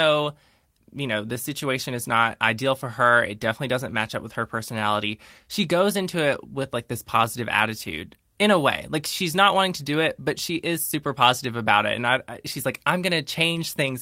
though you know the situation is not ideal for her it definitely doesn't match up with her personality she goes into it with like this positive attitude in a way like she's not wanting to do it but she is super positive about it and I, I, she's like i'm going to change things